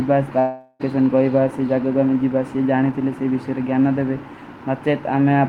ଜୀବାସ ଲୋକେଶନ କହୀ ବାସୀ ଜାଗୋ ଗାମୀ ଜୀବାସୀ ଜାନୀ ତିଲେ ସେ ଵିଶ୍ଯର ଗ୍ଯାନା ଦେଵେ। ଅପନେ